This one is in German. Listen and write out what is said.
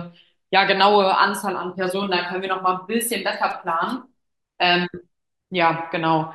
ja, genaue Anzahl an Personen. Dann können wir noch mal ein bisschen besser planen. Ähm, ja, genau.